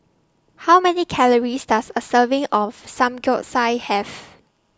How Many Calories Does A Serving of Samgyeopsal Have